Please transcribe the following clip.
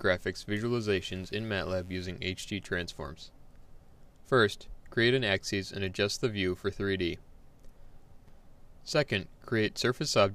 graphics visualizations in MATLAB using HG transforms. First, create an axis and adjust the view for 3D. Second, create surface